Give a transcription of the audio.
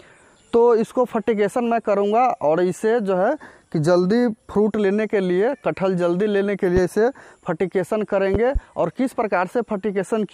तो इसको फर्टिगेशन मैं करूँगा और इसे जो है कि जल्दी फ्रूट लेने के लिए कटहल जल्दी लेने के लिए इसे फर्टिकेशन करेंगे और किस प्रकार से फर्टिकेशन